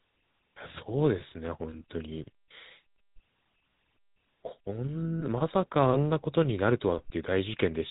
そうですね、本当に。こん、まさかあんなことになるとはっていう大事件でし